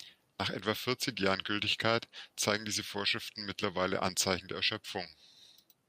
Nach etwa vierzig Jahren Gültigkeit zeigen diese Vorschriften mittlerweile Anzeichen der Erschöpfung.